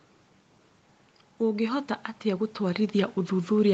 Ũngĩhota atĩa gũtwarithia ũthuthuria wa